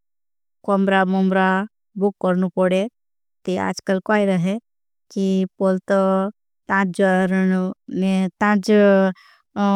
कम्बरा मंब्रा बुक करनु पड़े ती। आजकल कोई रहे की पोल तो ताँजर ने ताँजर